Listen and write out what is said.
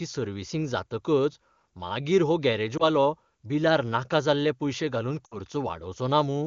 Servicing जातकच मागीर हो गॅरेजवालो बिलार नाका जाल्ले पयशे घालून खर्च वाडोवचो ना मूं!